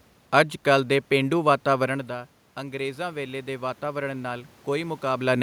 ਅਜ ਕਲ ਦੇ ਪੇਂਡੂ ਵਾਤਾਵਰਣ ਦਾ ਅੰਗਰੇਜ਼ਾਂ ਵੇਲੇ ਦੇ ਵਾਤਾਵਰਣ ਨਾਲ ਕੋਈ ਮੁਕਾਬਲਾ